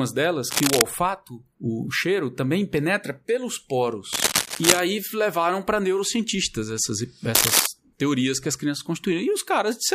delas que o olfato, o cheiro também penetra pelos poros. E aí levaram para neurocientistas essas, essas teorias que as crianças construíram. E os caras disseram